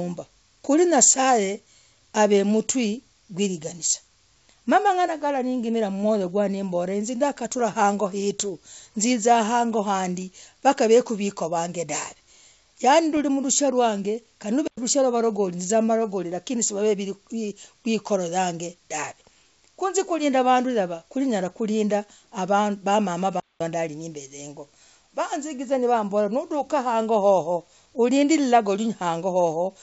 kwiri nye'sa av mtui kwariganisah namang'ana galah nigimalah nomborah ndakatrah hang'oo kwituu ziizaa hang'oo handii nakuvukuu nimwikoo ang dahv yani ndakatrah mrushwaah yag lakini nizizah mmararagoli lakini nirushiaa yang dahv kuzii kulindaa vanduu yavaa kuu nyalah kulindaa avanduu wamamah namb heng'oo wazigizaa nambolaa wakadukah hang'oo yoyoyo ulinde hang'oo hohoo